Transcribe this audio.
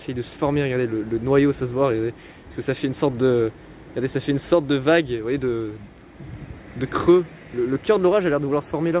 essaye de se former. Regardez, le, noyau, ça se voit. Regardez. Parce que ça fait une sorte de. Regardez, ça fait une sorte de vague, vous voyez, de, de creux. Le, cœur de l'orage a l'air de vouloir se former là.